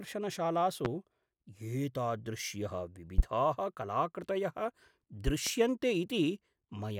एतादृश्यः विविधाः कलाकृतयः दृश्यन्ते इति मया